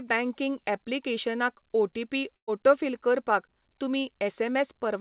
banking ऍप्लिकेशनाक OTP autofill करपाक तुमी एसएमएस